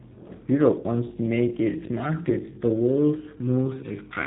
Europe wants to make its markets the world's most attractive